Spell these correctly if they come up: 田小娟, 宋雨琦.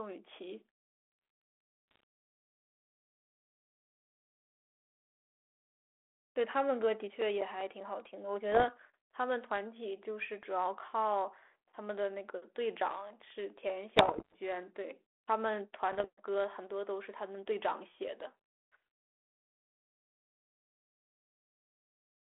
雨琦，对，他们歌的确也还挺好听的，我觉得他们团体就是主要靠他们的那个队长是田小娟，对，他们团的歌很多都是他们队长写的。